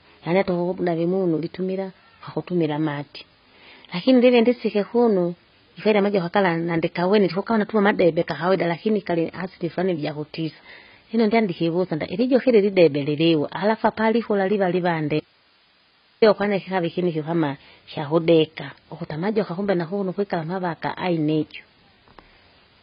yaani hata ukugumda vimunu litumila? kwakutumila amati, lakini lilindisike kuno, jikwele amajoka kala nandikawene likuwona tuwe madebe kahaida lakini kali asili furani ivi jakutisa. Lino ndyandi kiwusa nda ilijoka ili lidebebe liliwa halafu apalikula liva livandeti, kwahiyo ukwane kikave ikini ukama, kwakudeka ukuta amajoka kumbe nakuuno kwikala amavaka ainiju.